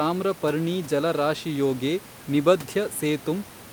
ಶ್ರೀತಾಮ್ರಪರ್ಣೀಜಲರಾಶಿಯೋಗೇ ನಿಬಧ್ಯ ಸೇತುಂ